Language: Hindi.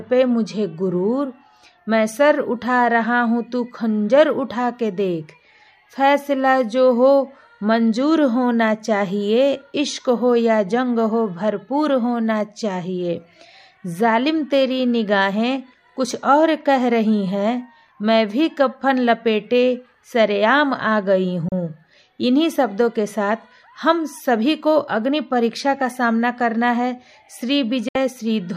पे मुझे गुरूर मैं सर उठा रहा हूँ तू खंजर उठा के देख फैसला जो हो मंजूर होना चाहिए इश्क हो या जंग हो भरपूर होना चाहिए जालिम तेरी निगाहें कुछ और कह रही हैं मैं भी कफन लपेटे सरेआम आ गई हूँ इन्हीं शब्दों के साथ हम सभी को अग्नि परीक्षा का सामना करना है श्री विजय श्री